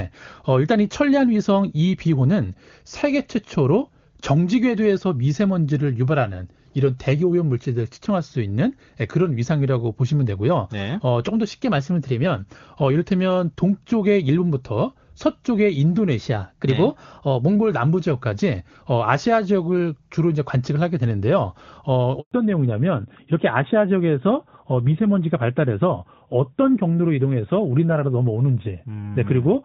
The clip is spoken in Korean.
어, 일단 이 천리안 위성 EB호는 세계 최초로 정지 궤도에서 미세먼지를 유발하는 이런 대기 오염 물질들을 측정할 수 있는 예, 그런 위상이라고 보시면 되고요. 네. 어, 조금 더 쉽게 말씀을 드리면 어, 이를테면 동쪽의 일본부터 서쪽에 인도네시아 그리고 네. 어, 몽골 남부 지역까지 어, 아시아 지역을 주로 이제 관측을 하게 되는데요. 어, 어떤 내용이냐면 이렇게 아시아 지역에서 어, 미세먼지가 발달해서 어떤 경로로 이동해서 우리나라로 넘어오는지, 음. 네 그리고